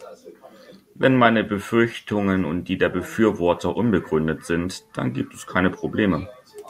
Wenn meine Befürchtungen und die der Befürworter unbegründet sind, dann gibt es keine Probleme.